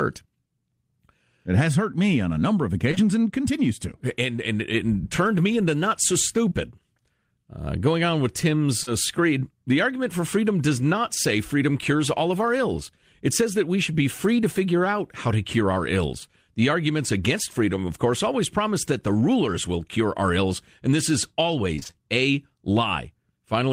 hurt. It has hurt me on a number of occasions and continues to. And, and, turned me into not so stupid. Uh, going on with Tim's uh, screed, the argument for freedom does not say freedom cures all of our ills. It says that we should be free to figure out how to cure our ills. The arguments against freedom, of course, always promise that the rulers will cure our ills, and this is always a lie. Finally,